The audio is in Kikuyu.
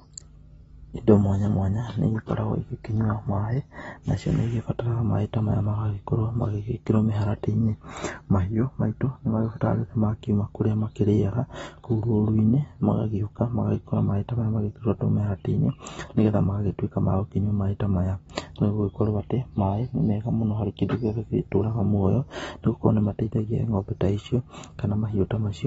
Indo mwanya mwanya nĩ igĩkoragwo igĩkĩnyua maaĩ nacio nĩ ĩgĩbataraga maai ta maya magagĩkorwo magĩgĩkĩrwo mĩharatĩ-inĩ. Mahiũ maitũ nĩ magĩbataraga rĩrĩa makiuma kũrĩa marĩaga kũu rũru-inĩ magagĩgĩũka magagĩkora maaĩ ta maya magĩkĩrĩtwo mĩharatĩ-inĩ. Nĩ getha magagĩtuĩka ma gũkĩkũnyua maaĩ ta maya. Nĩ gũgĩkorwo atĩ maaĩ nĩ mega mũno harĩ kĩndũ gĩothe gĩtũraga muoyo, nĩ gũkorwo nĩ mateithagia ng'ombe ta icio kana mahiũ ta macio